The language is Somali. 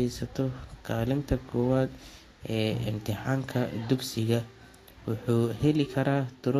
guuleysto kaalinta koowaad ee imtixaanka dugsiga, wuxuu heli karaa